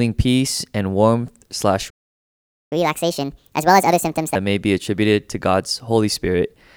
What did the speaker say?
peace and warmth slash relaxation, as well as other symptoms that may be attributed to God's Holy Spirit.